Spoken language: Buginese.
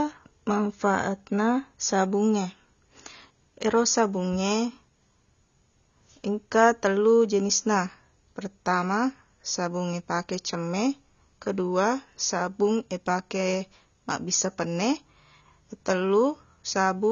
manfaatna sabungnge ero sabungnge engka tellu jenisna pertama sabung ipake cemme kedua sabung ipake mabbissa penne ketellu sabung